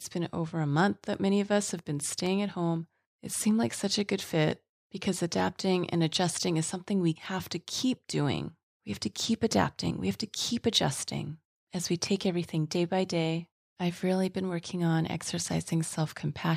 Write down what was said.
been over a month that many of us have been staying at home, it seemed like such a good fit because adapting and adjusting is something we have to keep doing. We have to keep adapting, we have to keep adjusting as we take everything day by day I've really been working on exercising self compassion